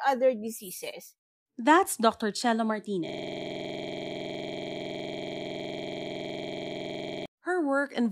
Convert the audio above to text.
other diseases. That's Dr. Chelo Martinez, Her work